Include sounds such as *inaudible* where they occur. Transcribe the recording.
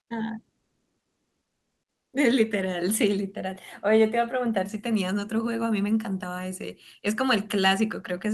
ay, *laughs* Es Literal, sí, literal. Oye, yo te iba a preguntar si tenías otro juego, a mí me encantaba ese. Es como el clásico, creo que